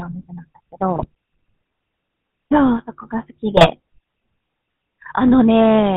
お店なんだけど、そう、そこが好きで。あのね、